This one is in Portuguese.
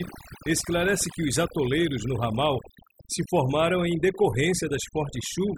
esclarece que os atoleiros no ramal se formaram em decorrência das fortes chuvas